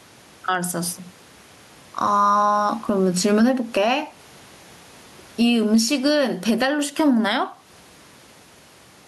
알았어, 알았어. 아, 그러면 질문해볼게. 이 음식은 배달로 시켜 먹나요?